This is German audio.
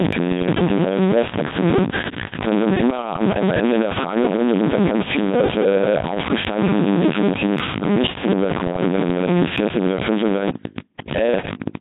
Souveränität und die wollen mehr Flexibilität. Und dann sind immer am, am Ende der Fragerunde sind dann ganz viele Leute aufgestanden, die definitiv nicht zu dieser Kohorte gehören. Sie waren dann irgendwie 40 oder 50 und sagen, äh,